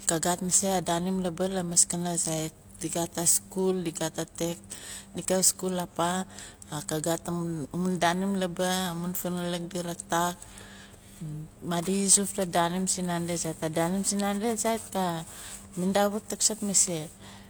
ka gat mase a daanim laaba lamaskana zait, di gat a school di gat a tech, ni ga school apa, ka gat a mun danim laaba amun funalik di raktak madi izuf la daanim si nandi zait a daanim sinandi zait ka mindaavut taksart mase